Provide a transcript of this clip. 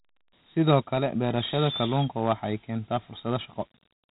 Sidoo kale, beerashada kalluunka waxay keentaa fursado shaqo.